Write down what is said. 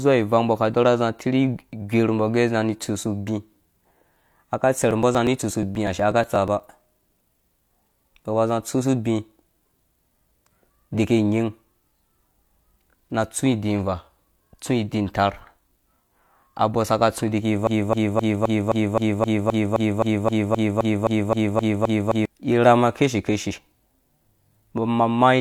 zuwa ivang mbɔ ka dɔra zi tirhi gwiir mbɔ gɛ a zi ni tsesu ubĩ diki nyim na tsũ din vaa tsũ din taar abɔɔ saka tsu diki ivaa irham keshi keshi mbɔ ba maa